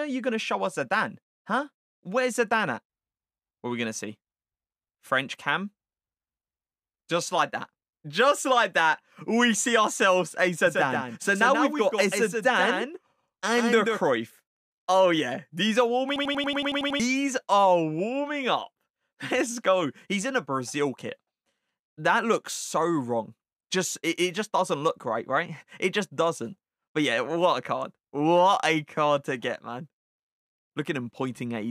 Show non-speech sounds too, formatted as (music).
are you gonna show us Zidane? Huh? Where's Zidane at? What are we gonna see? French Cam. Just like that. Just like that, we see ourselves a Zidane. So now we've got a Zidane and a Cruyff. Oh yeah, these are warming These are warming up. (laughs) Let's go. He's in a Brazil kit. That looks so wrong. Just it, it just doesn't look right, right? (laughs) It just doesn't. But yeah, what a card. What a card to get, man. Look at him pointing at